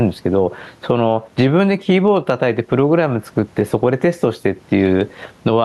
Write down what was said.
んですけど、その、自分でキーボード叩いてプログラム作って、そこでテストしてっていうの